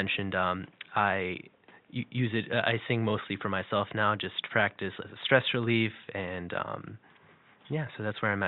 mentioned, um, I use it. I sing mostly for myself now, just practice as a stress relief, and um, yeah, so that's where I'm